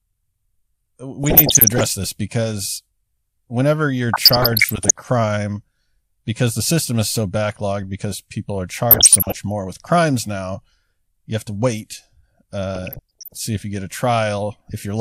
we need to address this because whenever you're charged with a crime, because the system is so backlogged, because people are charged so much more with crimes now, you have to wait, uh, see if you get a trial. If you're